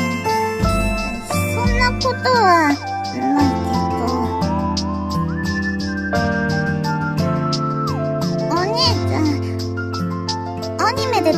ことはないけどお姉ちゃんアニメで